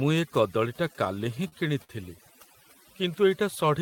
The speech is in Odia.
ମୁଁ ଏ କଦଳୀଟା କାଲି ହିଁ କିଣିଥିଲି, କିନ୍ତୁ ଏଇଟା